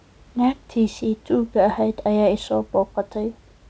naagtiisii ​​tuuga ahayd ayaa i soo booqatay